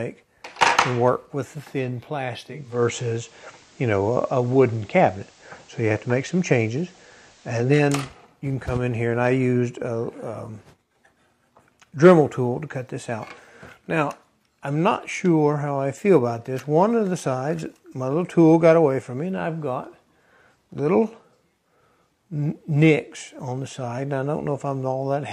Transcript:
make to work with the thin plastic versus, you know, a, a wooden cabinet. So you have to make some changes. And then you can come in here and I used a um, Dremel tool to cut this out. Now, I'm not sure how I feel about this. One of the sides, my little tool got away from me, and I've got little nicks on the side, and I don't know if I'm all that